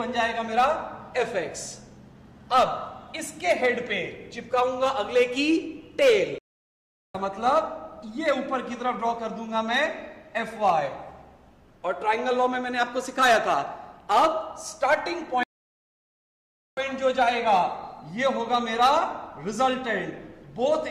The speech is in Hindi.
बन जाएगा मेरा एफ एक्स अब इसके हेड पे चिपकाऊंगा अगले की टेल मतलब ये ऊपर की तरफ ड्रॉ कर दूंगा मैं एफ वाई और ट्राइंगल लॉ में मैंने आपको सिखाया था अब स्टार्टिंग पॉइंट पॉइंट जो जाएगा ये होगा मेरा रिजल्टेंट बोथ